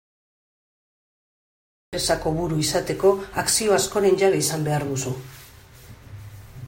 enpresako buru izateko akzio askoren jabe izan behar duzu.